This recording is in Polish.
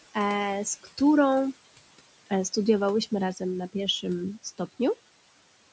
e, z którą studiowałyśmy razem na pierwszym stopniu.